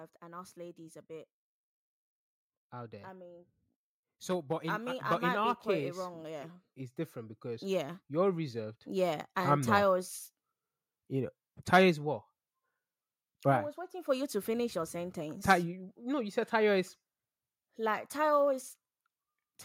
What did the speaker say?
and us ladies a bit out there. I mean so but in I mean, uh, but in our case wrong, yeah. it's different because yeah you're reserved. Yeah and I'm Tayo's not. you know Tayo is what? Right. I was waiting for you to finish your sentence. you, no, you said Tayo is like Tayo is